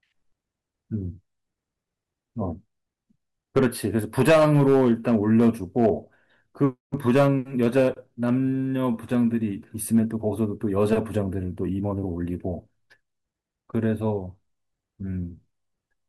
음, 어, 그렇지. 그래서 부장으로 일단 올려주고, 그 부장, 여자, 남녀 부장들이 있으면 또 거기서도 또 여자 부장들을 또 임원으로 올리고, 그래서, 음,